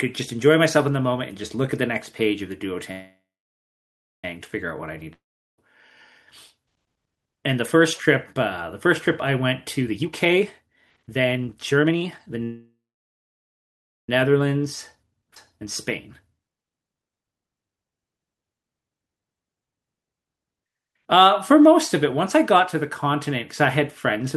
could just enjoy myself in the moment and just look at the next page of the duotang to figure out what I needed And the first trip, uh, the first trip I went to the UK, then Germany, the Netherlands, and Spain. Uh, for most of it, once I got to the continent, because I had friends in